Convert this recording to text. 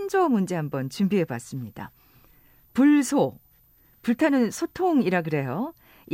신조어 문제 한번 준비해 봤습니다. 불소 불타는 소통이라 그래요.